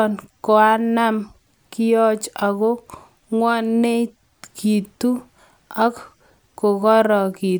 koanan kioch ago ngw'onekitu ak kokorekitun.